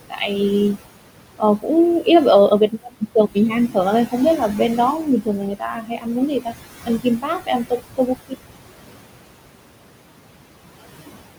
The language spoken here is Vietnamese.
Tại ờ, cũng ý là ở ở Việt Nam bình thường mình hay ăn phở này không biết là bên đó bình thường là người ta hay ăn món gì ta? Ăn kim báp với ăn tô- tteokbokki.